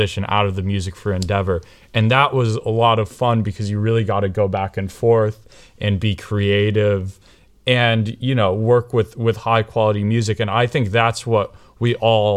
out of the music for endeavour and that was a lot of fun because you really got to go back and forth and be creative and you know work with with high quality music and i think that's what we all